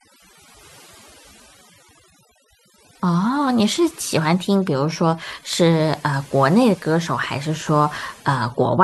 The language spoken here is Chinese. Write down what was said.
哦，你是喜欢听，比如说是呃国内的歌手，还是说呃国